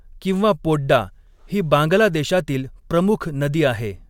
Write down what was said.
किंवा पोड्डा ही बांगलादेशातील प्रमुख नदी आहे.